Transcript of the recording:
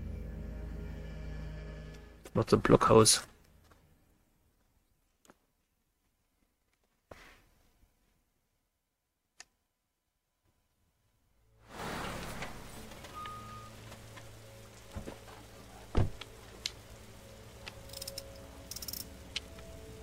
Warte, Blockhaus.